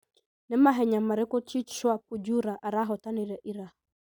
ni mahenya mariku cheteshwar pujura arahotanire ira